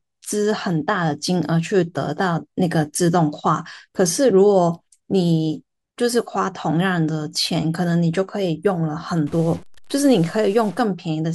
资很大的金额去得到那个自动化。可是如果你就是花同样的钱，可能你就可以用了很多就是你可以用更便宜的